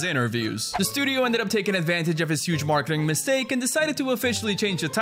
interviews. The studio ended up taking advantage of his huge marketing mistake and decided to officially change the